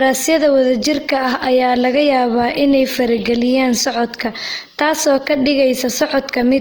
Qandaraasyada wadajirka ah ayaa laga yaabaa inay farageliyaan socodka, taasoo ka dhigaysa socodka mid